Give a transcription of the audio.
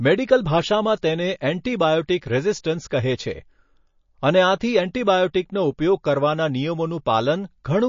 medical ભાષામાં તેને antibiotic resistance કહે છે અને આથી એન્ટિબાયોટિકનો ઉપયોગ કરવાના નિયમોનું પાલન ઘણું